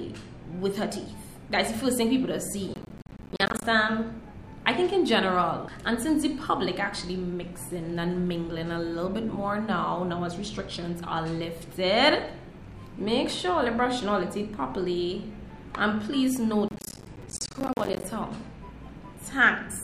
with her teeth. That's the first thing people are seeing you understand? I think in general, and since the public actually mixing and mingling a little bit more now, now as restrictions are lifted, make sure you brush all your teeth properly. And please note, scrub all your tongue. Thanks.